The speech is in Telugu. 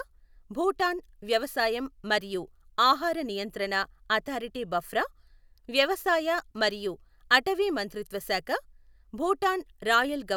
భూటాన్ వ్యవసాయం మరియు ఆహార నియంత్రణ అథారిటీ భఫ్రా, వ్యవసాయ మరియు అటవీ మంత్రిత్వ శాఖ, భూటాన్ రాయల్